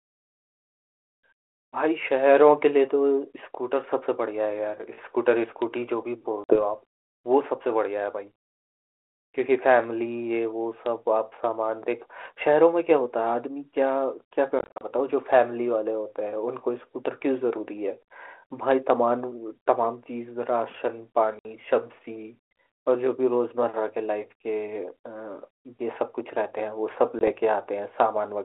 भाई शहरों के लिए तो स्कूटर सबसे बढ़िया है यार स्कूटर स्कूटी जो भी बोलते आप वो सबसे बढ़िया है भाई क्योंकि फैमिली ये वो सब आप सामान देख शहरों में क्या होता है आदमी क्या क्या करता है बताओ जो फैमिली वाले होते हैं उनको स्कूटर क्यों ज़रूरी है भाई तमाम तमाम चीज़ राशन पानी सब्जी और जो भी रोज़मर्रा के लाइफ के अ, ये सब कुछ रहते हैं वो सब लेके आते हैं सामान